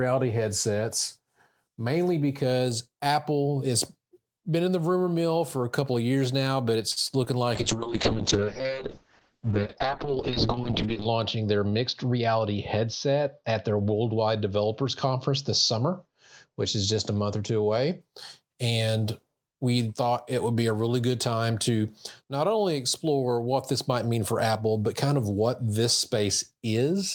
reality headsets, mainly because Apple is been in the rumor mill for a couple of years now, but it's looking like it's really coming to a head that Apple is going to be launching their mixed reality headset at their Worldwide Developers Conference this summer which is just a month or two away. And we thought it would be a really good time to not only explore what this might mean for Apple, but kind of what this space is